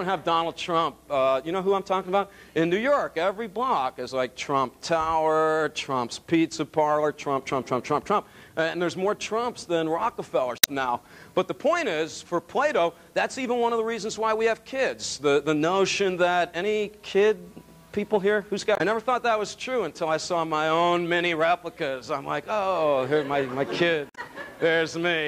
have Donald Trump. Uh, you know who I'm talking about? In New York, every block is like Trump Tower, Trump's Pizza Parlor, Trump, Trump, Trump, Trump, Trump. And there's more Trumps than Rockefeller now. But the point is, for Plato, that's even one of the reasons why we have kids. The, the notion that any kid, people here, who's got I never thought that was true until I saw my own mini replicas. I'm like, oh, here my, my kids. There's me.